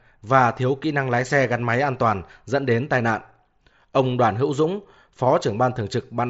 và thiếu kỹ năng lái xe gắn máy an toàn dẫn đến tai nạn. Ông Đoàn Hữu Dũng, Phó trưởng ban thường trực Ban